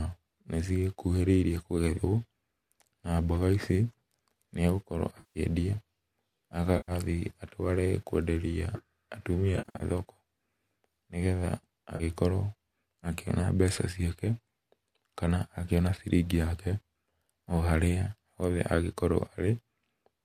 nĩcigĩkuhĩrĩirie kũgethwo, na mboga ici nĩegũkorwo akĩendia agathiĩ atware kwenderia atumia a thoko nĩgetha agĩkorwo akĩona mbeca ciake kana akĩona ciringi yake o harĩa hothe angĩkorwo arĩ,